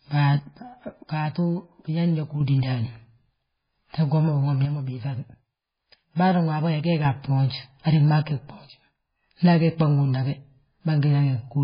Gaatu biñaŋn yo gúudi ndaani, te gwom ma binwomi biñaŋ ma mbiiŧagi. Baan waabo yaa, gee gaa bboonj, hadun gmaagi gboonji ma, nda a gee gi bâŋódna ge, bângina ngi